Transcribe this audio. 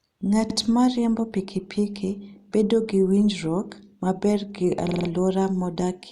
Ng'at ma riembo pikipiki bedo gi winjruok maber gi alwora modakie.